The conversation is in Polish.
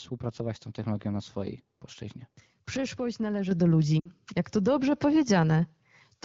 współpracować z tą technologią na swojej płaszczyźnie. Przyszłość należy do ludzi. Jak to dobrze powiedziane.